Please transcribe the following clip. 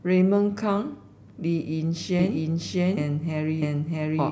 Raymond Kang Lee Yi Shyan and Harry Ord